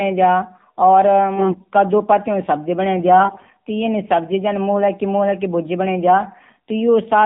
बणेद्या कददू पतों भुजी बणेद्या मूला भुजी बणे द्या ।त यू